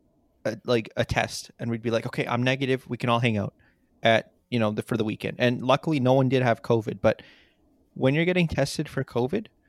a, like a test, and we'd be like, "Okay, I'm negative. We can all hang out at you know the, for the weekend." And luckily, no one did have COVID. But when you're getting tested for COVID,